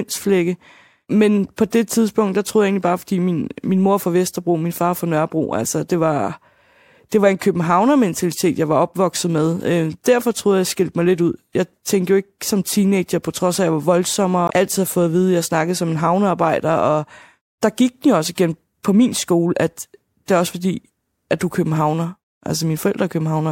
provinsflække, men på det tidspunkt, der troede jeg egentlig bare, fordi min, min mor fra Vesterbro, min far fra Nørrebro, altså det var, det var en københavner-mentalitet, jeg var opvokset med. Øh, derfor troede jeg, jeg skilte mig lidt ud. Jeg tænkte jo ikke som teenager, på trods af, at jeg var voldsommere, altid har fået at vide, at jeg snakkede som en havnearbejder, og der gik den jo også igen på min skole, at det er også fordi, at du er københavner. Altså mine forældre er københavner.